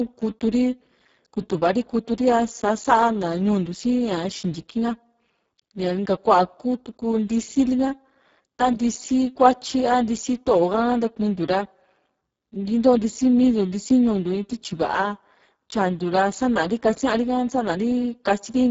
kutu ri kutuva ri kutu ri sa´sa na ñuu ntiu sii ña xintiki ha ña inka kua kutu ku ntisi lika ta ntisi kuatyi a ntisi to´o ka kuintiu ra into ntisi miintiu ntisi ñuu ntiu ra tii tyivaa tyantiu ra sana ri kasi´ari ka sa´na ri kasi ri